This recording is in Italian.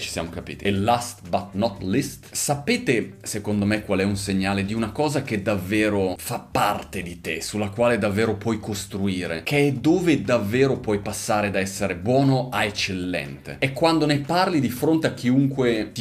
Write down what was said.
ci siamo capiti. E last but not least, sapete secondo me qual è un segnale di una cosa che davvero fa parte di te, sulla quale davvero puoi costruire, che è dove davvero puoi passare da essere buono a eccellente. È quando ne parli di fronte a chiunque ti